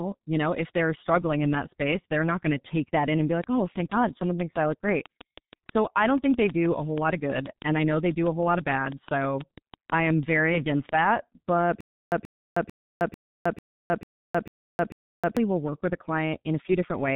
You know, if they're struggling in that space, they're not going to take that in and be like, oh, thank God, someone thinks I look great. So I don't think they do a whole lot of good. And I know they do a whole lot of bad. So I am very against that, but will work with a client in a few different